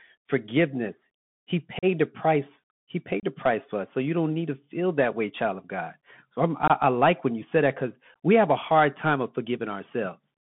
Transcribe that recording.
forgiveness. He paid the price. He paid the price for us. So you don't need to feel that way, child of God. So I, I like when you said that because we have a hard time of forgiving ourselves.